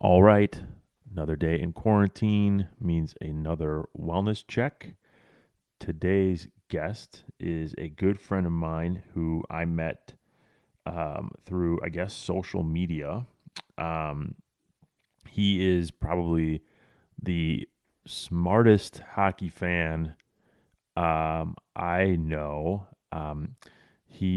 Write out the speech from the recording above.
All right, another day in quarantine means another wellness check. Today's guest is a good friend of mine who I met um, through, I guess, social media. Um, he is probably the smartest hockey fan um, I know. Um,